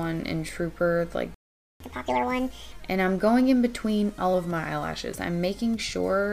one in Trooper, like the popular one. And I'm going in between all of my eyelashes. I'm making sure